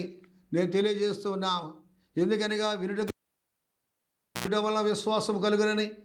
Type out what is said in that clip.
నేను తెలియజేస్తున్నాను ఎందుకనగా వినుటకు వినుట వల్ల విశ్వాసం కలుగునని